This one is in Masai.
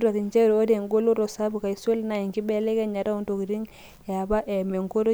njere oree egoloto sapuk aisul naa enkibelekenyata oontokitin eapa eeimu enkoitoi